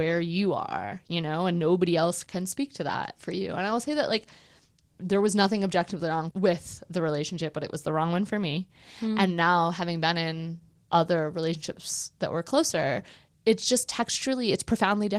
you are, you know, and nobody else can speak to that for you. And I will say that, like, there was nothing objectively wrong with the relationship, but it was the wrong one for me. Mm. And now, having been in other relationships that were closer, it's just texturally, it's profoundly